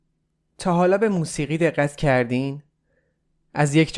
تا حالا به موسیقی دقت کردین؟ از یک